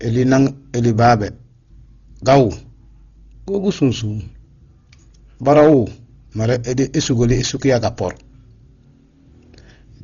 Ēli nang éli babé; gawu go gusunsum. Bara uwu; mara éli ésugoli ésuk ya gapoor;